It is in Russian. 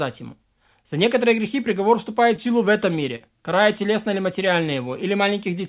воздать ему. За некоторые грехи приговор вступает в силу в этом мире, карая телесно или материально его, или маленьких